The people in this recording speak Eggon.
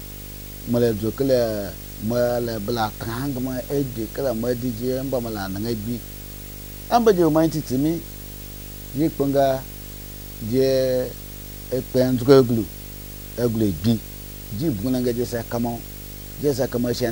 mola dzu mobala tan angma agbi ka la mo adigi omba mo la anaga agbi omba is wo ma annye tsitsi me, jikpo nga jikpo enzgu asulu agul agbi gi bgu lo anga ji se kamo ashe